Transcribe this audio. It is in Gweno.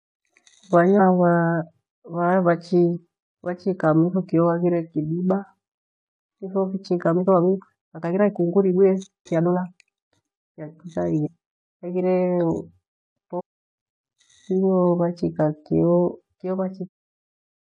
Vanyama vaa- vaa- vach- vachiikaa miho kio aghire kidiba kiho vichiikaa miho hangu hakaaghira ikungu ligwie fyodora vyatika ighya hagire ivo vachikaa kio- kio vachikaa midho,